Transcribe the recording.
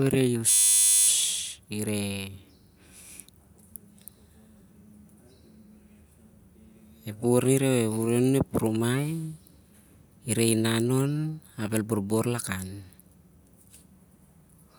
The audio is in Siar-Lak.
ireh, ep ureh nun ep rumai ireh inan on ap el borbor lakan.